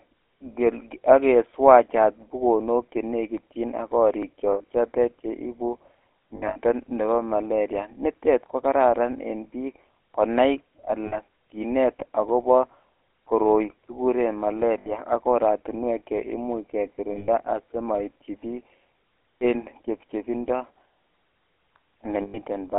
ak keswach chat bukonok chenekityin ak korikiok chotet cheibu miondo nepo malaria nitet kokararan en biik konai anan kinet akobo koroi kikuren malaria akm oratinwek che imuch kekirindaen asimoityi biik en chebchebindo nemiten